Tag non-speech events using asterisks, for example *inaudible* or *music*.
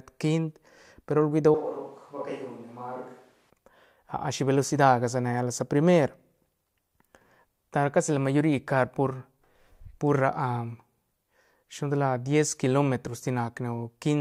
quint pe ru bueni do roc ba ca lluñ ne marc ah *hesitation* shi velocida ga se ne se la primer ta casi ra mayori ra car pur- pur *hesitation* shi lo gan tal la diez kilometros si nac ne o